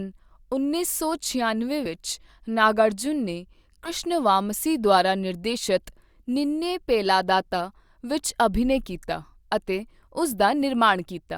ਉੱਨੀ ਸੌ ਛਿਆਨਵੇਂ ਵਿੱਚ, ਨਾਗਾਰਜੁਨ ਨੇ ਕ੍ਰਿਸ਼ਨ ਵਾਮਸੀ ਦੁਆਰਾ ਨਿਰਦੇਸ਼ਤ, 'ਨਿਨ੍ਨੇ ਪੇਲਾਦਾਤਾ' ਵਿੱਚ ਅਭਿਨੈ ਕੀਤਾ ਅਤੇ ਉਸ ਦਾ ਨਿਰਮਾਣ ਕੀਤਾ।